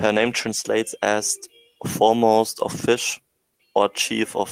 Her name translates as "Foremost of Fish" or "Chief of